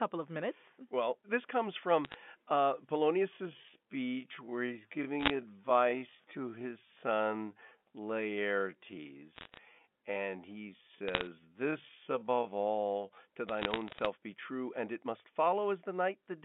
couple of minutes. Well, this comes from uh, Polonius' speech where he's giving advice to his son Laertes. And he says, This above all, to thine own self be true, and it must follow as the night the